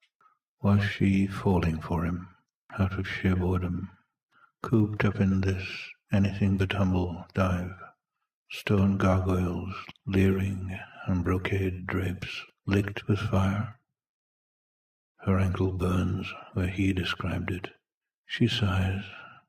Was she falling for him, out of sheer boredom, cooped up in this anything but humble dive? Stone gargoyles, leering and brocade drapes, licked with fire? Her ankle burns where he described it. She sighs,